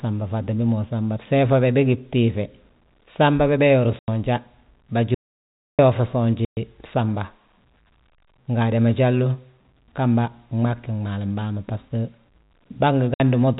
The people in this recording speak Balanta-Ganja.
bsamba fatin bi ma usamba; Bseefa be, begí btiife, bsamba be beyori soonja, bajúre yoof soonji bsamba. Nga amadajalo, gemba gmaa gí gmaalum bâa ma, basgo bângi gandi mo